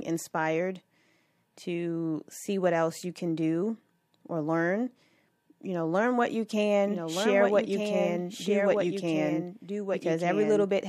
inspired to see what else you can do or learn. You know, learn what you can, share what you can, do what you can, because every little bit